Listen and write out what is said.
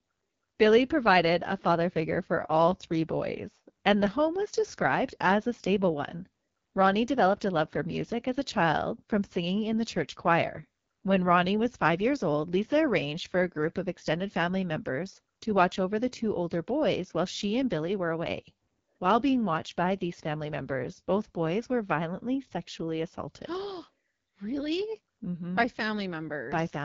Billy provided a father figure for all three boys, and the home was described as a stable one. Ronnie developed a love for music as a child from singing in the church choir. When Ronnie was five years old, Lisa arranged for a group of extended family members to watch over the two older boys while she and Billy were away. While being watched by these family members, both boys were violently sexually assaulted. really? Mm-hmm. By family members. By family